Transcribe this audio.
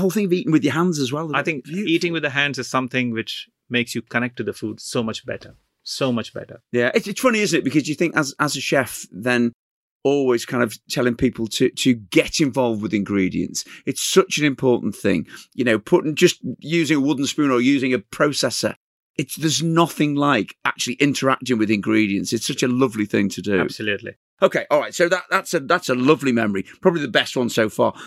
whole thing of eating with your hands as well. I think beautiful. eating with the hands is something which makes you connect to the food so much better. So much better. Yeah, it's, it's funny, isn't it? Because you think as as a chef, then always kind of telling people to to get involved with ingredients. It's such an important thing. You know, putting just using a wooden spoon or using a processor. It's there's nothing like actually interacting with ingredients. It's such a lovely thing to do. Absolutely. Okay, all right. So that that's a that's a lovely memory. Probably the best one so far. Do